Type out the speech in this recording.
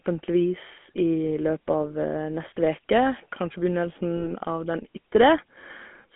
forhåpentligvis i løpet av neste veke, kanskje begynnelsen av den etter det,